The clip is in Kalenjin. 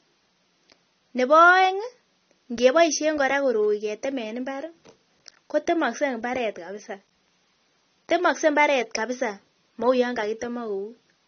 Nebo oeng KO ngoboishen Kore koroi getemen imbar jotemokse mbaret kabisa mou yon kakitem AK